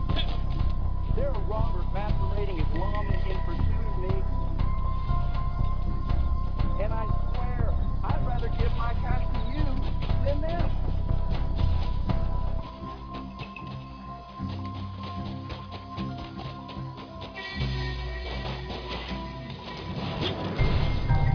They're a robber masquerading as me.